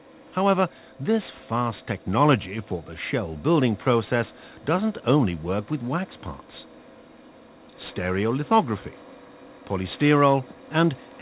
However, this fast technology for the shell building process doesn't only work with wax parts stereolithography. Polystyrol and